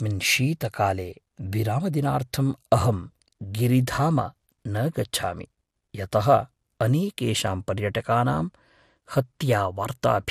शीतकाले विरामदिनार्थम् अहं गिरिधाम न गच्छामि, यतः अनेकेषां पर्यटकानां हत्यावार्ताभिः